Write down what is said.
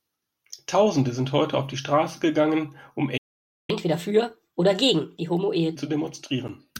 Tausende sind heute auf die Straße gegangen, um entweder für oder gegen die Homoehe zu demonstrieren.